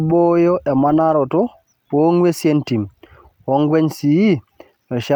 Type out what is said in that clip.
keibooyo emanoroto too inguesi entim onkweny sii noshi